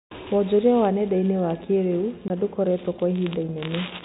Wonjoria wa nenda-inĩ wa kĩrĩu na ndũkoretwo kwa ihinda inene